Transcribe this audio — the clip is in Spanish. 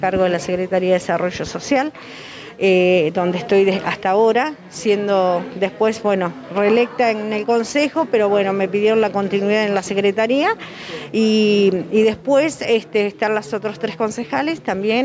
cargo de la Secretaría de Desarrollo Social. Eh, donde estoy hasta ahora, siendo después, bueno, reelecta en el Consejo, pero bueno, me pidieron la continuidad en la Secretaría y, después este, están las otros tres concejales también,